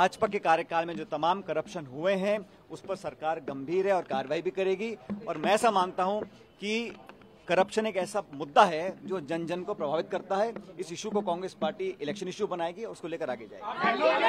भाजपा के कार्यकाल में जो तमाम करप्शन हुए हैं उस पर सरकार गंभीर है और कार्रवाई भी करेगी और मैं ऐसा मानता हूं कि करप्शन एक ऐसा मुद्दा है जो जन जन को प्रभावित करता है इस इशू को कांग्रेस पार्टी इलेक्शन इशू बनाएगी और उसको लेकर आगे जाएगी